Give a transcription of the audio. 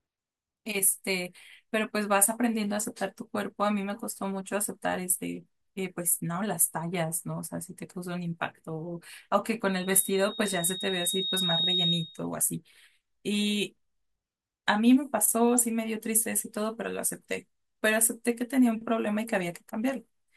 Este, pero pues vas aprendiendo a aceptar tu cuerpo. A mí me costó mucho aceptar este, eh, pues no, las tallas, ¿no? O sea, si te causó un impacto, o- aunque con el vestido pues ya se te ve así pues más rellenito o así. Y a mí me pasó, sí me dio tristeza y todo, pero lo acepté. Pero acepté que tenía un problema y que había que cambiarlo.